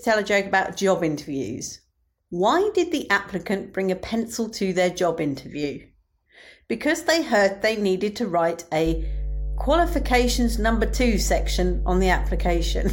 tell a joke about job interviews. Why did the applicant bring a pencil to their job interview? Because they heard they needed to write a qualifications number two section on the application.